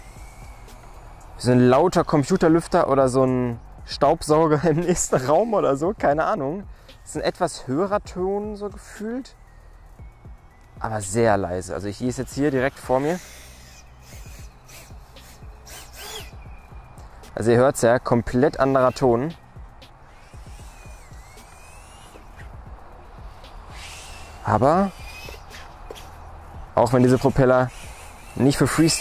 so ein lauter Computerlüfter oder so ein Staubsauger im nächsten Raum oder so, keine Ahnung. Es ist ein etwas höherer Ton so gefühlt, aber sehr leise. Also ich ist jetzt hier direkt vor mir. Also ihr hört es ja, komplett anderer Ton. Aber auch wenn diese Propeller nicht für Freestyle